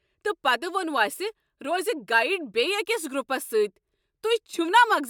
تہٕ پتہٕ ووٚنوٕ اسہ روز گیڈ بیٚیہ أکس گروپس سۭتۍ۔ تُہۍ چھِوٕ نا مغزن